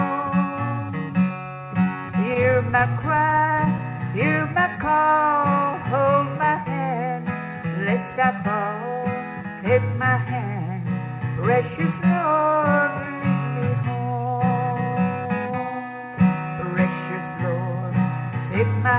gone. Hear my cry, hear my call, hold my hand, lest I fall. Take my hand, precious Lord.